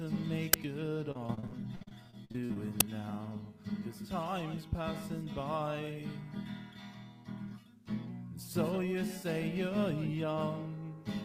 to make good on, do it now, cause time's passing by. So you say you're young,